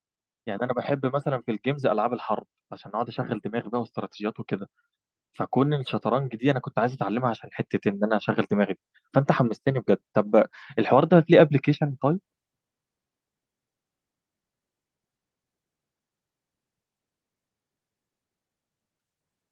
يعني انا بحب مثلا في الجيمز العاب الحرب عشان اقعد اشغل دماغي بقى واستراتيجيات وكده فكون الشطرنج دي انا كنت عايز اتعلمها عشان حته ان انا اشغل دماغي دي فانت حمستني بجد طب الحوار ده ليه ابلكيشن طيب